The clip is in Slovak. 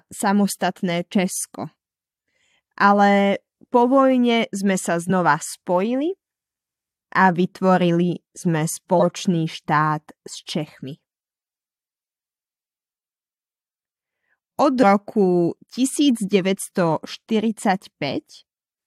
samostatné Česko. Ale po vojne sme sa znova spojili a vytvorili sme spoločný štát s Čechmi. od roku 1945